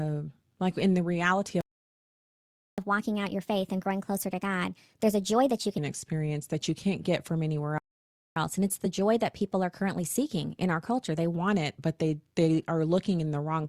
a like in the reality of walking out your faith and growing closer to God. There's a joy that you can experience that you can't get from anywhere else. And it's the joy that people are currently seeking in our culture. They want it, but they, they are looking in the wrong